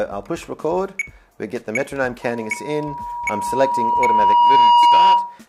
I'll push record, we get the metronome counting us in. I'm selecting automatic rhythm start